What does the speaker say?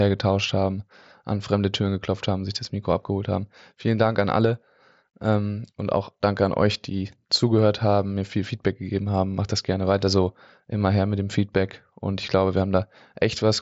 her getauscht haben, an fremde Türen geklopft haben, sich das Mikro abgeholt haben. Vielen Dank an alle ähm, und auch danke an euch, die zugehört haben, mir viel Feedback gegeben haben. Macht das gerne weiter so, immer her mit dem Feedback. Und ich glaube, wir haben da echt was